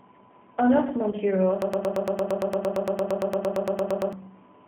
Ernest Monteiro